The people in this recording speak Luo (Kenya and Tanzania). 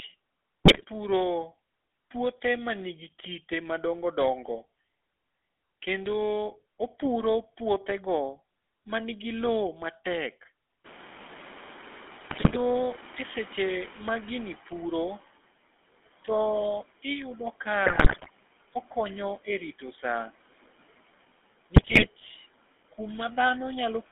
e puro puothe manigi kite madongo dongo. Kendo opuro puothego manigi loo matek. Kendo e seche magini puro to iyudo ka okonyo e rito saa, nikech kuma dhano nyalo